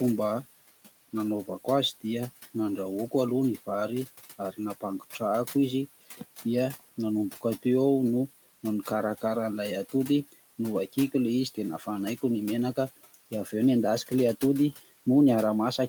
fomba nanaovako azy dia nandrahoako aloha ny vary ary nampagotrahako izy dia nanomboka teo aho no nikarakara an'ilay atody novakiko le izy dia nafanaiko ny menaka dia aveo noendasiko le atody no niara masaka